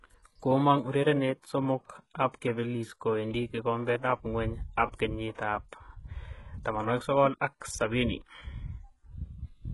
Komong urerenet somok ab kepelis kowendi kikombet ab ngweny ab kenyit 1970.